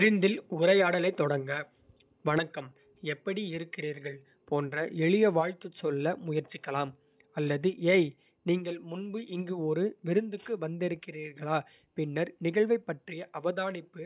விருந்தில் உரையாடலைத் தொடங்க, வணக்கம், எப்படி இருக்கிறீர்கள். போன்ற எளிய வாழ்த்துச் சொல்ல முயற்சிக்கலாம். அல்லது ஏய் நீங்கள் முன்பு இங்கு ஒரு விருந்துக்கு வந்திருக்கிறீர்களா. பின்னர் நிகழ்வைப் பற்றிய அவதானிப்பு.